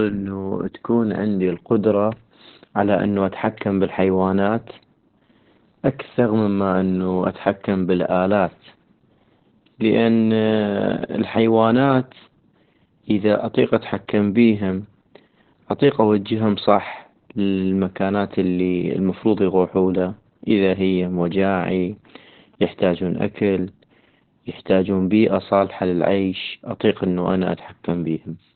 انو تكون عندي القدرة على انو اتحكم بالحيوانات اكثغ مما انو اتحكم بالالات - لان الحيوانات اذا اطيق اتحكم بيهم اطيق اوجهم صح للمكانات الي المفروض يغوحولا ، اذا هيم وجاعي يحتاجون اكل يحتاجون بيئة صالحة للعيش اطيق انو أنا اتحكم بيهم